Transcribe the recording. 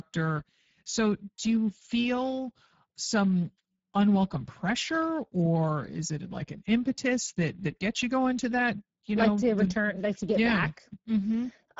instructor. So, do you feel some unwelcome pressure, or is it like an impetus that that gets you going to that? You know, like to return, the, like to get yeah. back. Mm-hmm.